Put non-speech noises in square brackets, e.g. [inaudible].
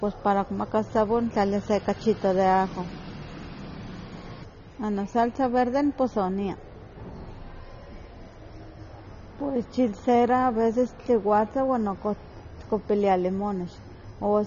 pus para kimaka sabor ntlalia se kachitoh de ajo. [noise] Bueno salsa verde nposonia. Puro chile cera a veces tiktliwatza iwan tikopiliah limonex, o